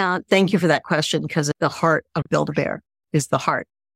Yeah, thank you for that question because the heart of Build a Bear is the heart.